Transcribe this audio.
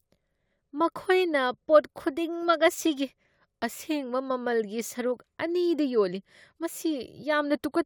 ꯃꯈꯣꯏꯅ ꯄꯣꯠ ꯈꯨꯗꯤꯡꯃꯛ ꯃꯁꯤꯒꯤ ꯑꯁꯦꯡꯕ ꯃꯃꯜꯒꯤ ꯁꯔꯨꯛ ꯑꯅꯤꯗ ꯌꯣꯜꯂꯤ꯫ ꯃꯁꯤ ꯌꯥꯝꯅ